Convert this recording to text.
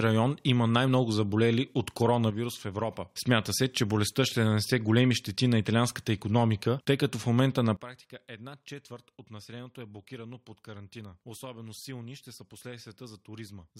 район има най-много заболели от коронавирус в Европа. Смята се, че болестта ще нанесе големи щети на италианската економика, тъй като в момента на практика една четвърт от населението е блокирано под карантина. Особено силни ще са последствията за туризма.